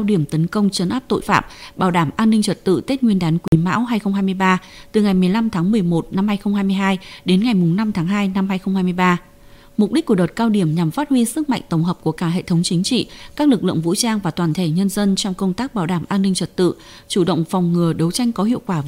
điểm tấn công chấn áp tội phạm, bảo đảm an ninh trật tự Tết Nguyên đán Quý Mão 2023 từ ngày 15 tháng 11 năm 2022 đến ngày 5 tháng 2 năm 2023. Mục đích của đợt cao điểm nhằm phát huy sức mạnh tổng hợp của cả hệ thống chính trị, các lực lượng vũ trang và toàn thể nhân dân trong công tác bảo đảm an ninh trật tự, chủ động phòng ngừa đấu tranh có hiệu quả với